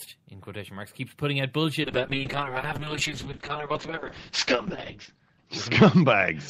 in quotation marks, keeps putting out bullshit about me and Conor. I have no issues with Conor whatsoever. Scumbags. Scumbags.